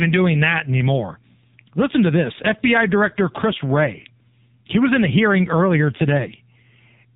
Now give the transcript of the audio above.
even doing that anymore. Listen to this FBI Director Chris Wray. He was in a hearing earlier today